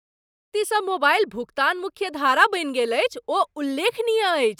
जाहि गतिसँ मोबाइल भुगतान मुख्यधारा बनि गेल अछि ओ उल्लेखनीय अछि।